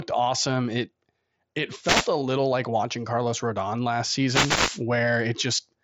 awesome. It it felt a little like watching Carlos Rodon last season, where it just